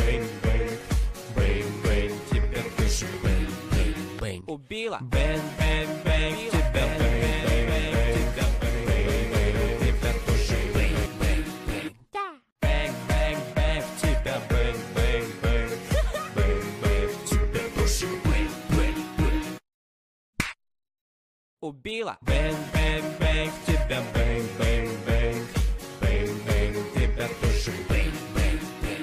бэнг, бэнг. Бэнг, бэнг, тебя дышит бэнг, бэнг, бэнг. Убила! Бэнг, бэнг, бэнг, тебя бэнг, бэнг, бэнг. Бэнг, бэнг, тебя душит бэнг, бэнг, бэнг. Да! Бэнг, бэнг, бэнг, тебя бэнг, бэнг, бэнг. Бэнг, бэнг, тебя душит бэнг, бэнг, бэнг. Убила! Бэнг, бэнг, бэнг, тебя